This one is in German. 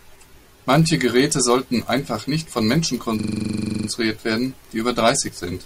Manche Geräte sollten einfach nicht von Menschen konstruiert werden, die über dreißig sind.